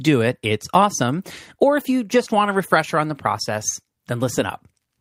do it. It's awesome. Or if you just want a refresher on the process, then listen up.